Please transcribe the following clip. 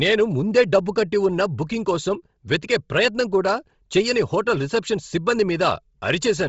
నేను ముందే డబ్బు కట్టి ఉన్న బుకింగ్ కోసం వెతికే ప్రయత్నం కూడా చెయ్యని హోటల్ రిసెప్షన్ సిబ్బంది మీద అరిచేసాను.